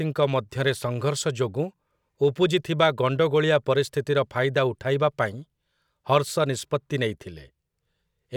ମଧ୍ୟରେ ସଂଘର୍ଷ ଯୋଗୁଁ ଉପୁଜିଥିବା ଗଣ୍ଡଗୋଳିଆ ପରିସ୍ଥିତିର ଫାଇଦା ଉଠାଇବା ପାଇଁ ହର୍ଷ ନିଷ୍ପତ୍ତି ନେଇଥିଲେ,